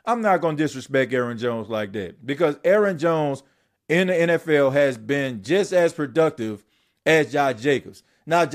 I'm not going to disrespect Aaron Jones like that because Aaron Jones in the NFL has been just as productive as Josh Jacobs. Now,